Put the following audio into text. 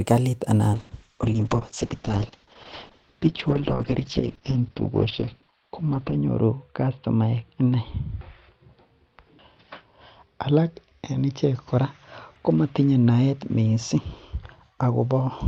serikalit anan olimbo sipitali, bichu oldo kerichek en tukoshek komotonyoru customaek ineei, alak en ichek korakomotinye naet mising akobo